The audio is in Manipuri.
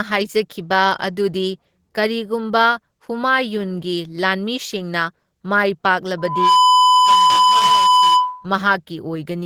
ꯍꯥꯏꯖꯈꯤꯕ ꯑꯗꯨꯗꯤ ꯀꯔꯤꯒꯨꯝꯕ ꯍꯨꯃꯥꯌꯨꯟꯒꯤ ꯂꯥꯟꯃꯤꯁꯤꯡꯅ ꯃꯥꯏꯄꯥꯛꯂꯕꯗꯤ ꯀꯟꯗꯍꯥꯔ ꯑꯁꯤ ꯃꯍꯥꯛꯀꯤ ꯑꯣꯏꯒꯅꯤ꯫